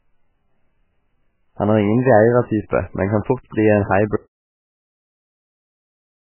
Han er ingen Vieira-type , men kan fort bli en Highbury-yndling